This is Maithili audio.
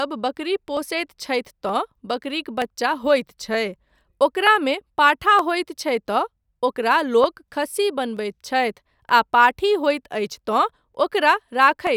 बकरी पोसैत छथि तँ बकरीक बच्चा होइत छै, ओकरामे पाठा होइत छै तँ ओकरा लोक खस्सी बनबैत छथि आ पाठी होइत अछि तँ ओकरा राखय